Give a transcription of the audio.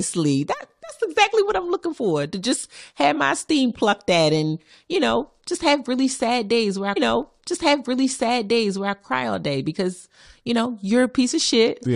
nicely. That that's exactly what I'm looking for to just have my steam plucked at and, you know, just have really sad days where I cry all day because, you know, you're a piece of shit.